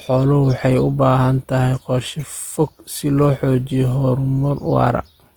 xooluhu waxay u baahan tahay qorshe fog si loo xaqiijiyo horumar waara.